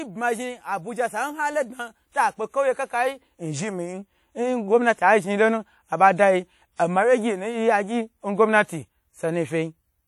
yi bma zhni abuja nabayi sa ha lo du ta kpe kowye kakayi nzhnmiyin n gomnati zhni ye lonu abodyi oma wye gyi nu nyeya gyi n gomnati sonu fei.